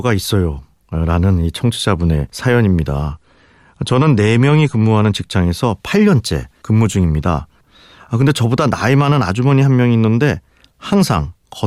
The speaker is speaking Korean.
있어요 라는 이 청취자분의 사연입니다 저는 4명이 근무하는 직장에서 8년째 근무 중입니다 아 근데 저보다 나이 많은 아주머니 한 명이 있는데 항상